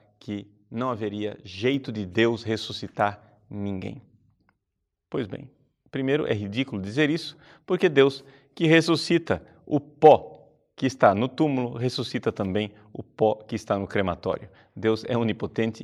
que não haveria jeito de Deus ressuscitar ninguém. Pois bem, primeiro é ridículo dizer isso, porque Deus que ressuscita o pó que está no túmulo, ressuscita também o pó que está no crematório. Deus é onipotente